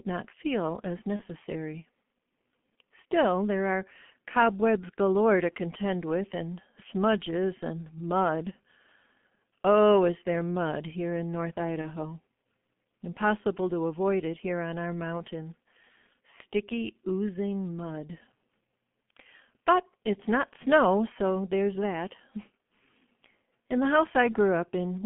not feel as necessary. Still, there are cobwebs galore to contend with, and smudges and mud. Oh, is there mud here in North Idaho? Impossible to avoid it here on our mountain. Sticky, oozing mud. But it's not snow, so there's that. In the house I grew up in,